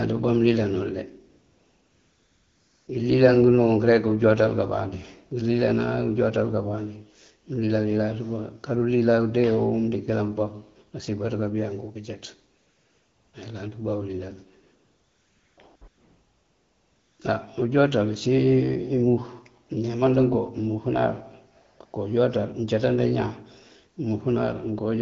pëbá ulilanul de. Ililan ngënú wuŋ rek ujooţal kabáandí, ililan áa ujooţal kabáandí. Ulilan yëláanţ koolan kaduliláa udeewu mëndiŋ këyëlan pëbá pul nasiyën baţí kabí yanku këcaţ, mënyëláanţ pëbá ulilan. Á ujooţal cí imuf mëneemande ko mufënáar këko ujooţal, mëncaţandun ñaan mufënáar këko